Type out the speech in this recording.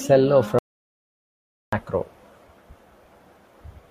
Cello from macro.